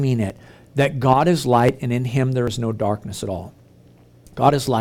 it that God is light, and in him there is no darkness at all. God is